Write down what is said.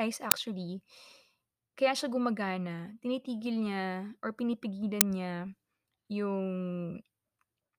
actually, kaya siya gumagana, tinitigil niya or pinipigilan niya yung